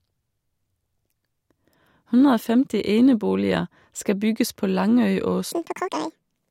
150 eneboliger skal bygges på Langøyåsen på Kråkerøy.